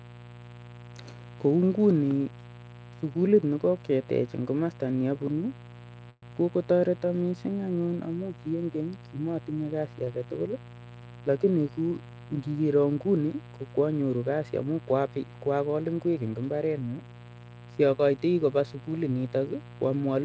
Kouu ngunii sukulit nekoketech eng komasta ne apunuu kokotoreto Missing amuu ki eng keny ko kimotinye kazi age tukul ko eng ingunii kokonoo kazit amuu kwakol ngwek chotok cheaibei